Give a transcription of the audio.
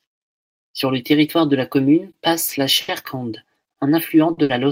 Sur le territoire de la commune passe la Scherkonde, un affluent de la